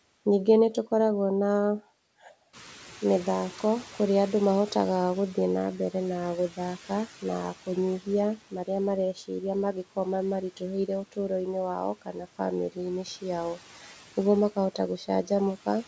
ningĩ nĩ tũkoragwo na mĩthako, kũrĩa andũ mahotaga gũthiĩ na mbere na gũthaka na kũnyihia marĩa mareciria mangĩkorwo mamaritũhĩire ũtũro-inĩ wao kana bamĩrĩ-inĩ ciao, nĩguo makahota gũcanjamũka na